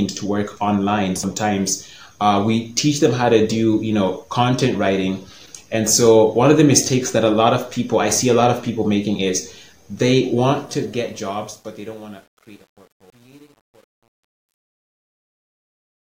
to work online sometimes, uh, we teach them how to do, you know, content writing and so one of the mistakes that a lot of people, I see a lot of people making is they want to get jobs, but they don't want to create a portfolio. Creating a portfolio is super, super important.